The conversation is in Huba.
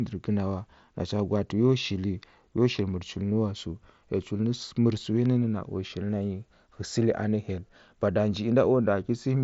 ndər gəna wa, nacha gwaatə yo shili yo shi mər chul nawa səu. Ya chul nə chul mər sə wi nənə nə na, o shil na nyi həsəli anə hyel. Bada nji inda o nda ki səhimi